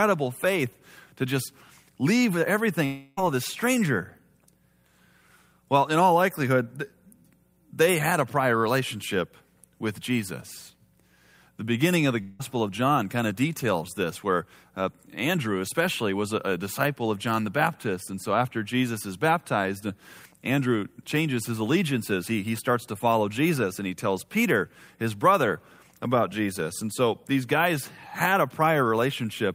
incredible faith to just leave everything follow this stranger. Well, in all likelihood, they had a prior relationship with Jesus the beginning of the Gospel of John kind of details this, where uh, Andrew, especially, was a, a, disciple of John the Baptist. And so after Jesus is baptized, uh, Andrew changes his allegiances. He, he starts to follow Jesus and he tells Peter, his brother, about Jesus. And so these guys had a prior relationship